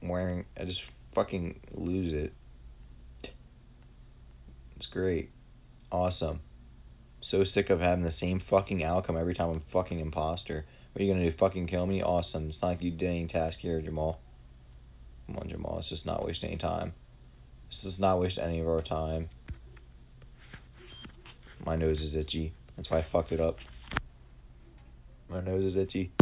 wearing. I just fucking lose it. It's great. Awesome. So sick of having the same fucking outcome every time I'm fucking imposter. What are you gonna do? Fucking kill me? Awesome. It's not like you did any task here, Jamal. Come on, Jamal. Let's just not waste any time. Let's just not waste any of our time. My nose is itchy. That's why I fucked it up. My nose is itchy.